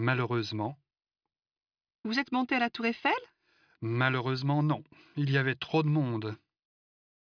Malheureusement. Vous êtes monté à la tour Eiffel Malheureusement non, il y avait trop de monde.